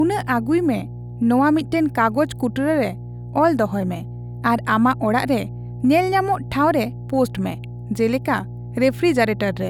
ᱱᱩᱱᱟᱹᱜ ᱟᱜᱩᱭ ᱢᱮ, ᱱᱚᱣᱟ ᱢᱤᱫᱴᱟᱝ ᱠᱟᱜᱚᱡᱽ ᱠᱩᱴᱨᱟᱹ ᱨᱮ ᱚᱞ ᱫᱚᱦᱚᱭ ᱢᱮ ᱟᱨ ᱟᱢᱟᱜ ᱚᱲᱟᱜ ᱨᱮ ᱧᱮᱞᱧᱟᱢᱚᱜ ᱴᱷᱟᱣ ᱨᱮ ᱯᱳᱥᱴ ᱢᱮ, ᱡᱮᱞᱮᱠᱟ ᱨᱮᱯᱷᱯᱷᱨᱤᱡᱟᱨᱮᱹᱴᱚᱨ ᱨᱮ